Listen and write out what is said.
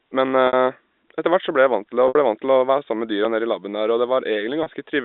Men etter hvert så ble jeg vant til det, ble vant til å være sammen med dyra nedi laben der, og det var egentlig ganske